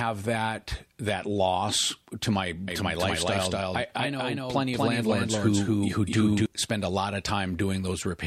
have that that loss to my to my lifestyle. I, I know plenty of landlords who who do spend a lot of time doing those